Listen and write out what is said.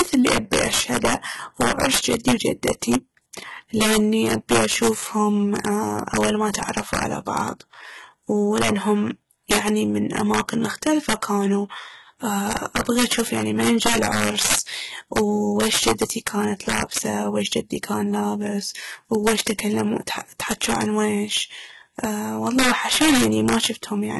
الي ابي أشهده هو عرس جدي وجدتي، لأني ابي اشوفهم اول ما تعرفوا على بعض. ولأنهم يعني من أماكن مختلفة كانوا، أ- ابغي يعني اجوف من جه العرس وويش جدتي كانت لابسة ويش جدي كان لابس. وويش تكلموا، ت- تحجوا عن ويش، أ- والله وحشوني اني ما شفتهم يعني